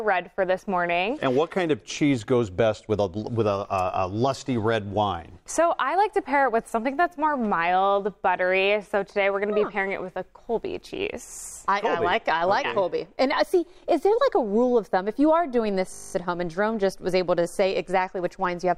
red for this morning. And what kind of cheese goes best with a, with a, a, a lusty red wine? So I like to pair it with something that's more mild, buttery, dairy. So today we're going to huh. be pairing it with a Colby cheese. I, Colby. I like I like okay. Colby. And uh, see, is there like a rule of thumb if you are doing this at home? And Jerome just was able to say exactly which wines you have.